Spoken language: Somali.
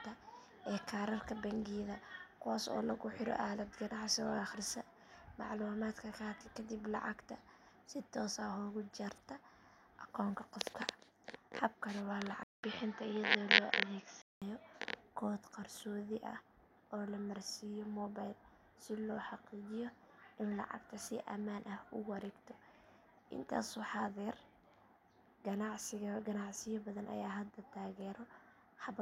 ee kaararka bangiyada kuwaas oo lagu xiro aalad ganacsi oo akhrisa macluumaadka kaarka kadibna lacagta si toos ah uga jarta akoonka qofka. Hab kale waa lacag bixinta iyada oo la adeegsanayo koodh qarsoodi ah oo la marsiiyo moobil si loo xaqiijiyo in lacagta si amaan ah u wareegto. Intaas waxaa dheer ganacsiyo badan ayaa hadda taageera